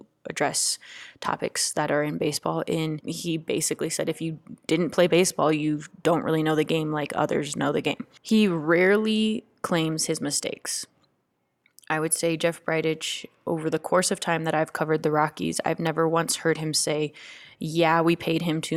address topics that are in baseball. And he basically said if you didn't play baseball, you don't really know the game like others know the game. He rarely claims his mistakes. I would say Jeff Bridich, over the course of time that I've covered the Rockies, I've never once heard him say, Yeah, we paid him too